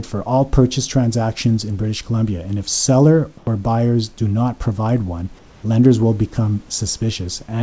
for all purchase transactions in British Columbia, and if seller or buyers do not provide one, lenders will become suspicious and